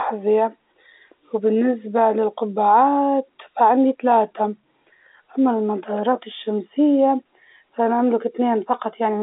أحزية، وبالنسبة للقبعات فعندي ثلاثة، أما النظارات الشمسية فأنا أملك اثنين فقط يعني